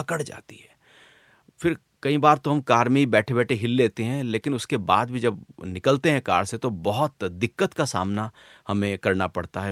अकड़ जाती है फिर कई बार तो हम कार में ही बैठे बैठे हिल लेते हैं लेकिन उसके बाद भी जब निकलते हैं कार से तो बहुत दिक्कत का सामना हमें करना पड़ता है